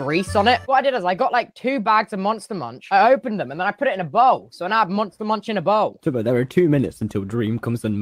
grease on it? What I did is I got like two bags of Monster Munch. I opened them and then I put it in a bowl. So now I have Monster Munch in a bowl. there are two minutes until Dream comes and